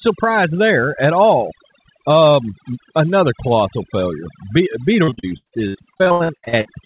surprise there at all. Um, another colossal failure. Be- Beetlejuice is failing at